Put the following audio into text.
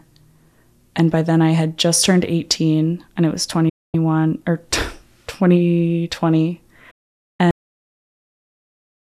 and by then I had just turned 18 and it was 2021 or t- 2020 and